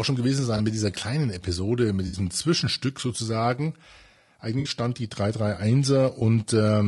auch schon gewesen sein mit dieser kleinen Episode, mit diesem Zwischenstück sozusagen. Eigentlich stand die 331er und ähm,